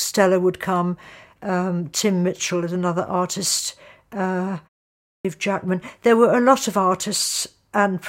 Stella would come, um, Tim Mitchell is another artist, uh, Dave Jackman. There were a lot of artists and